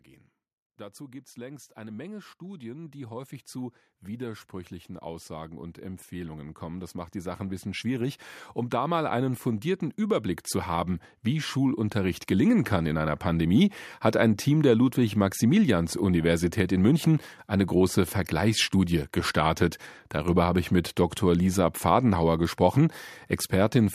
weitergehen. Dazu gibt es längst eine Menge Studien, die häufig zu widersprüchlichen Aussagen und Empfehlungen kommen. Das macht die ein bisschen schwierig. Um da mal einen fundierten Überblick zu haben, wie Schulunterricht gelingen kann in einer Pandemie, hat ein Team der Ludwig-Maximilians-Universität in München eine große Vergleichsstudie gestartet. Darüber habe ich mit Dr. Lisa Pfadenhauer gesprochen, Expertin